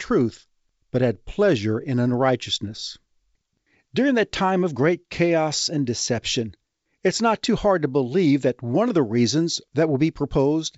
truth but had pleasure in unrighteousness. During that time of great chaos and deception, it's not too hard to believe that one of the reasons that will be proposed